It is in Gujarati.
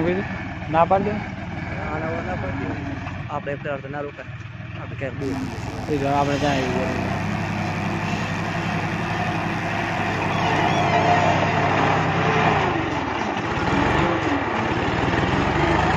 કીધું ના પાડી દે આપણે ફેર ના રોકાય આપણે ક્યાંક દૂર એ જો આપણે ત્યાં આવી